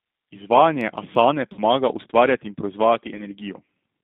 Izvajanje asane pomaga ustvarjati in proizvajati energijo.